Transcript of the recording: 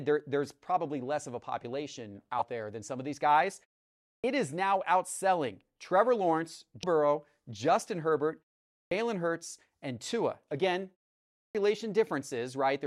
there, there's probably less of a population out there than some of these guys, it is now outselling Trevor Lawrence, Burrow, Justin Herbert, Jalen Hurts, and Tua. Again, population differences, right?